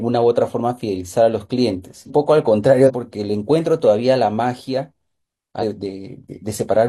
alguna u otra forma fidelizar a los clientes. poco al contrario Porque le encuentro todavía la magia al de, de- de- separar